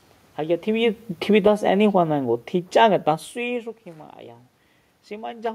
ja k'ia tjibiyu tjifas'enní fanango tji cha ngat'a s'uixu kjima ayajnu xi manchyajun